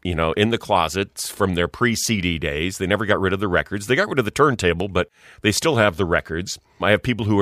you know, in the closets from their pre CD days. They never got rid of the records. They got rid of the turntable, but they still have the records. I have people who